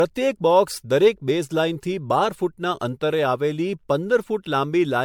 પ્રત્યેક બોક્સ દરેક બેઝલાઇનથી બાર ફૂટના અંતરે આવેલી પંદર ફૂટ લાંબી